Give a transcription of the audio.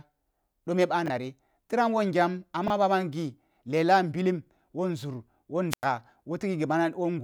dome bana ri tiran woh ngyam a mama bam gh. Lela nbilium woh nzur woh ndaga woh tighi gi bana woh